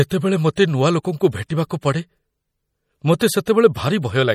ଯେତେବେଳେ ମୋତେ ନୂଆ ଲୋକଙ୍କୁ ଭେଟିବାକୁ ପଡ଼େ, ମୋତେ ସେତେବେଳେ ଭାରି ଭୟ